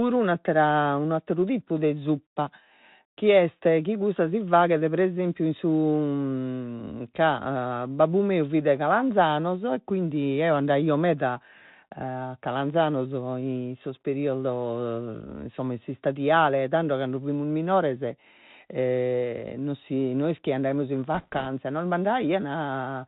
puru un'attera un'atteru tipu de suppa chi est chi cussa si faghet pre esempiu in babbu meu fit de Calanzanos e quindi eo andaio meda a Calanzanos in sos periodos insomma in s'istadiale tando cando fimus minores e no si no est chi andaimus in vacanza nos mandaian